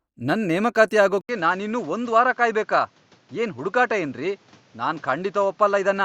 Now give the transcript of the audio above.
ನನ್ ನೇಮಕಾತಿ ಆಗೋಕೆ ನಾನಿನ್ನೂ ಒಂದ್ ವಾರ ಕಾಯ್ಬೇಕಾ?! ಏನ್ ಹುಡುಗಾಟ ಏನ್ರಿ.. ನಾನ್ ಖಂಡಿತ ಒಪ್ಪಲ್ಲ ಇದ್ನ!